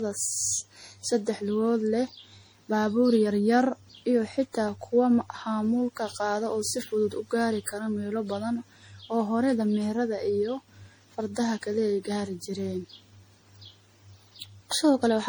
sadax lugood leh babur yar yar iyo xita kuwo hamulka qado oo si fudud uu gari karo meelo badan oo hore damerada iyo fardaha kali ee gari jiren sidho kale